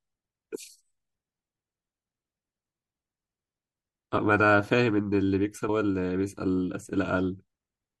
ما أنا فاهم إن اللي بيكسب هو اللي بيسأل أسئلة أقل